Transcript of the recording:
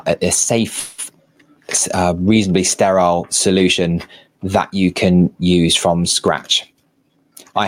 a safe, uh, reasonably sterile solution that you can use from scratch? I